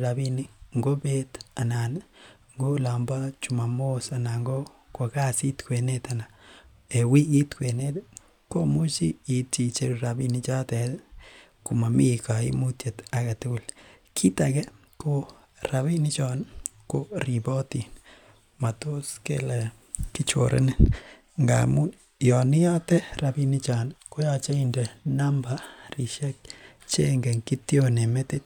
rabinik kobeet iih anan ko olombo jumamos anan bo kogasiit kweneet anan en wikiit kweneet iih, komuchi iityi icheru rabinik chotet iih komomii koimutyet agetugul, kiit age ko rabinik chon iih koribotiin matos kele kichorenin ngamuun yon iyote rabinik chon iih koyoche inde numbarishek chengen kityoon en metit